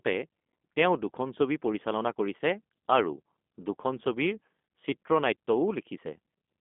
তেওঁ দুখন ছবি পৰিচালনা কৰিছে আৰু দুখন ছবিৰ চিত্ৰনাট্যও লিখিছে।